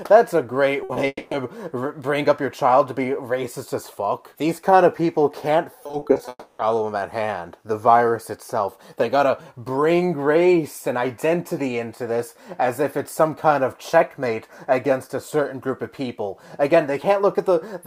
That's a great way to bring up your child to be racist as fuck. These kind of people can't focus problem at hand, the virus itself. They gotta bring race and identity into this as if it's some kind of checkmate against a certain group of people people. Again, they can't look at the